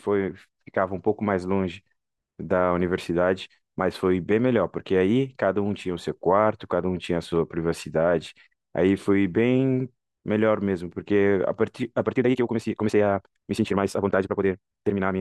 foi ficava um pouco mais longe da universidade, mas foi bem melhor, porque aí cada um tinha o seu quarto, cada um tinha a sua privacidade. Aí foi bem melhor mesmo, porque a partir, a partir daí que eu comecei, comecei a me sentir mais à vontade para poder terminar a minha